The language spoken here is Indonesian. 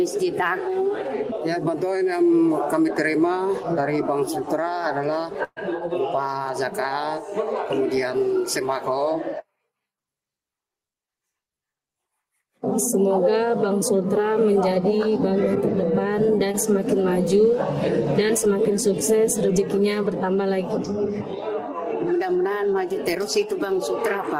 masjid aku Ya, bantuan yang kami terima dari Bank Sutra adalah berupa zakat, kemudian sembako, Semoga Bank Sultra menjadi bank yang terdepan dan semakin maju dan semakin sukses rezekinya bertambah lagi mudah-mudahan maju terus itu Bang Sutra Pak